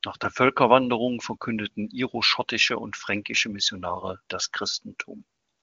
Nach der Völkerwanderung verkündeten iroschottische und fränkische Missionare das Christentum.